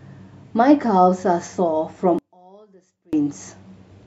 my calves are sore from all the sprints